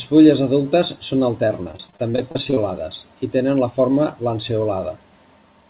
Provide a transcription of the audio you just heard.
fulles adultes són alternes, també peciolades, i tenen la forma lanceolada.